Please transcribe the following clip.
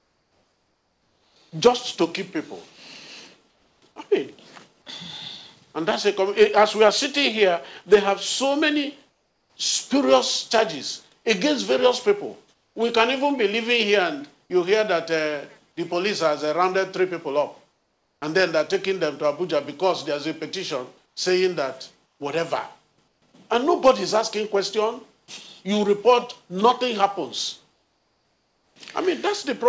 Just to keep people. I mean, and that's a, eh, as we are sitting here, they have so many spurious charges against various people. We can even be living here and you hear that uh, the police has uh, rounded three people up. And then they're taking them to Abuja because there's a petition saying that whatever. And nobody's asking question. You report, nothing happens. I mean, that's the